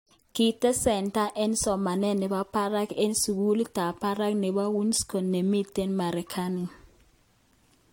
Kitestai eng somanet nebo barak eng sukulit ab barak nebo Wisconsin, nemiten Merwkani.